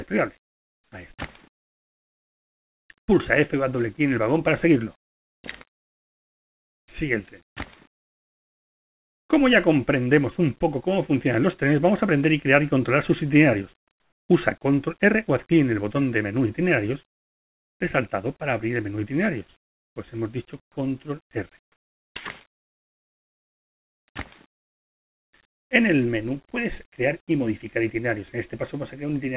desplegable. Ahí está. Pulsa F o doble en el vagón para seguirlo. Sigue el tren. Como ya comprendemos un poco cómo funcionan los trenes, vamos a aprender y crear y controlar sus itinerarios. Usa Control R o haz clic en el botón de menú itinerarios resaltado para abrir el menú itinerarios. Pues hemos dicho Control R. En el menú puedes crear y modificar itinerarios. En este paso vamos a crear un itinerario